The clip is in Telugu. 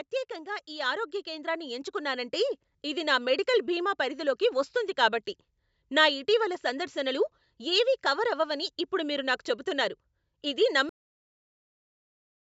ప్రత్యేకంగా ఈ ఆరోగ్య కేంద్రాన్ని ఎంచుకున్నానంటే ఇది నా మెడికల్ బీమా పరిధిలోకి వస్తుంది కాబట్టి. నా ఇటీవలి సందర్శనలు ఏవీ కవర్ అవ్వవని ఇప్పుడు మీరు నాకు చెప్తున్నారు? ఇది